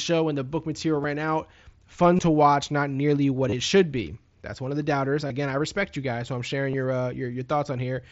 show and the book material ran out. Fun to watch, not nearly what it should be. That's one of the doubters. Again, I respect you guys, so I'm sharing your uh, your, your thoughts on here.